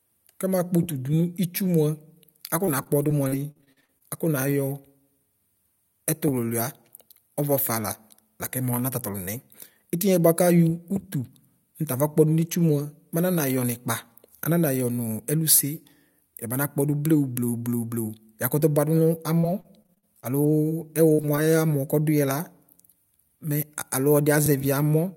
Kɛmakpɔ ʋtʋ dʋnʋ mʋa akɔ nakpɔdʋ mʋani akɔnayɔ ɛtʋlʋlʋia ɔvɔ fala lakɛ mɔna tatɔlʋnɛ itiniɛ bʋakayɔ ʋtʋ nʋ tafɔ kpɔdʋ nitsʋ mʋa mananayɔ nikpa ananayɔ nʋ ɛlʋse yabana kpɔdʋ blewʋ blewʋ blewʋ yakʋtʋ bʋadʋ nʋ amɔ alo ɛwʋmɔ ayamɔ kɔdʋyɛ la mɛ a alo ɔdi azɛvi amɔ